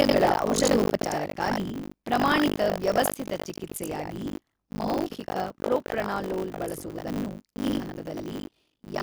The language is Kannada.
ಔಷಧೋಪಚಾರಕ್ಕಾಗಿ ಪ್ರಮಾಣಿತ ವ್ಯವಸ್ಥಿತ ಚಿಕಿತ್ಸೆಯಾಗಿ ಮೌಖಿಕ ಪ್ರೊಪ್ರಾನಾಲೋಲ್ ಬಳಸುವುದನ್ನು ಈ ಹಂತದಲ್ಲಿ,